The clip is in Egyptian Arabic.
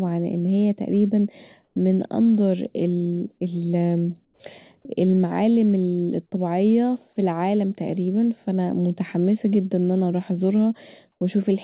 وعن ان هي تقريبا من المعالم الطبيعية في العالم تقريبا، فأنا متحمسه جدا ان انا اروح ازورها واشوف